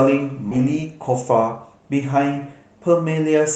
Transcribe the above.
selling Maili Kofta behind Permelia's